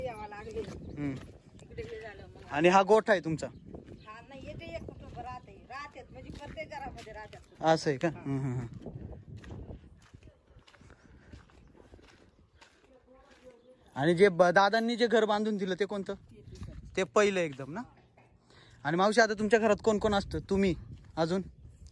आणि हा गोठा आहे तुमचा म्हणजे असं आहे का आणि जे दादांनी जे घर बांधून दिलं ते कोणतं ते पहिलं एकदम ना आणि मावशी आता तुमच्या घरात कोण कोण असतं तुम्ही अजून